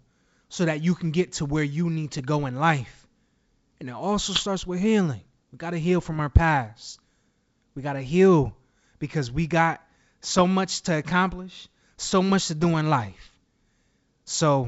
so that you can get to where you need to go in life. And it also starts with healing. We got to heal from our past. We got to heal because we got so much to accomplish, so much to do in life. So,